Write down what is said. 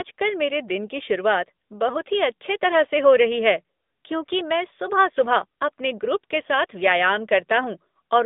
आजकल मेरे दिन कि शुरुआत बहुत ही अच्छे तरह से हो रही है क्यूंकि मैं सुबह सुबह अपने ग्रुप के साथ व्यायाम करता हूँ और